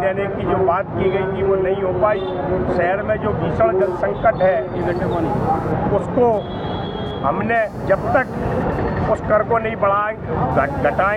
देने की जो बात की गई थी वो नहीं हो पाई शहर में जो भीषण जल संकट है उसको हमने जब तक उस कर को नहीं बढ़ाएंगे घटाएंगे